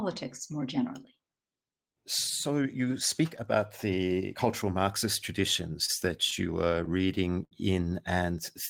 politics more generally? So, you speak about the cultural Marxist traditions that you are reading in and